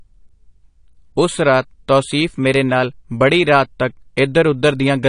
ਉਸ ਰਾਤ ਤੌਸੀਫ਼ ਮੇਰੇ ਨਾਲ ਬੜੀ ਰਾਤ ਤਕ ਇਧਰ-ਉਧਰ ਦੀਆਂ